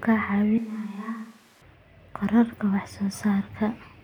caawiyaa kororka wax soo saarka.